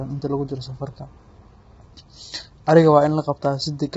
inta lagu jiro safarka. Ariga waa in la qabtaa si deggan,